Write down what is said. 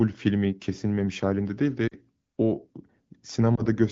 filmi kesilmemiş halinde değil de o sinemada